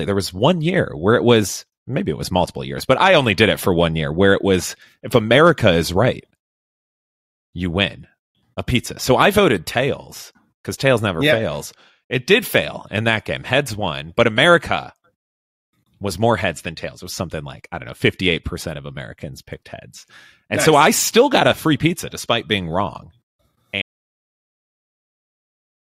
there was one year where it was maybe it was multiple years, but I only did it for one year where it was if America is right, you win a pizza. So I voted tails because tails never yep. fails. It did fail in that game. Heads won, but America was more heads than tails. It was something like, I don't know, 58% of Americans picked heads. And nice. so I still got a free pizza despite being wrong.